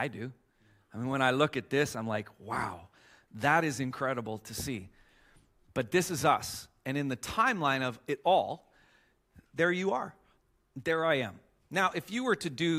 I do. I mean, when I look at this, I'm like, wow, that is incredible to see. But this is us. And in the timeline of it all, there you are. There I am. Now, if you were to do